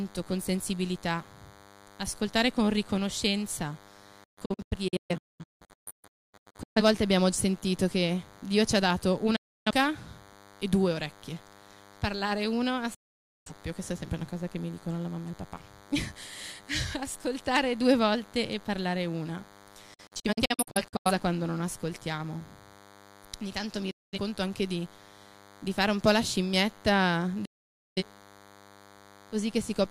con sensibilità, ascoltare con riconoscenza, con preghiera. Quante volte abbiamo sentito che Dio ci ha dato una bocca e due orecchie. Parlare uno, ascoltare doppio. Questa è sempre una cosa che mi dicono la mamma e il papà. ascoltare due volte e parlare una. Ci manchiamo qualcosa quando non ascoltiamo. Ogni tanto mi conto anche di di fare un po' la scimmietta degli emoji, così che si copre